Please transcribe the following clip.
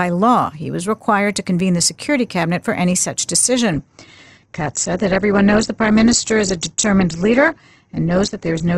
by law he was required to convene the Security Cabinet for any such decision. Katz said that everyone knows the Prime Minister is a determined leader and knows that there is no